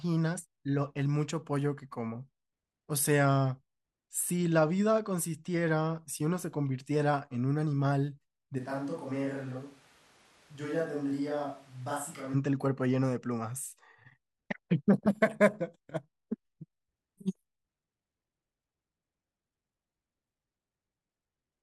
imaginas lo, el mucho pollo que como. O sea, si la vida consistiera, si uno se convirtiera en un animal de tanto comerlo, yo ya tendría básicamente el cuerpo lleno de plumas.